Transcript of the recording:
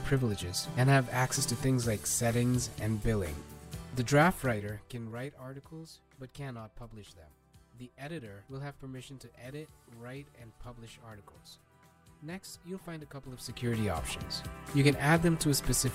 privileges and have access to things like settings and billing. The draft writer can write articles but cannot publish them. The editor will have permission to edit, write, and publish articles. Next, you'll find a couple of security options. You can add them to a specific